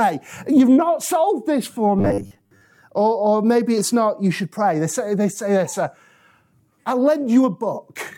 pray. You've not solved this for me. Or, or maybe it's not, you should pray. They say, they say this uh, I'll lend you a book.